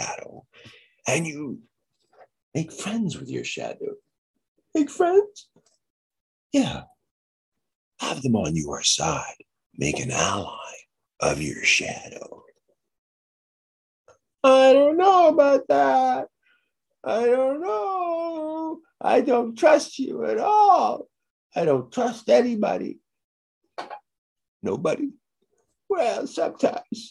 shadow and you make friends with your shadow. Make friends? Yeah. Have them on your side. Make an ally of your shadow. I don't know about that. I don't know. I don't trust you at all. I don't trust anybody. Nobody. Well, sometimes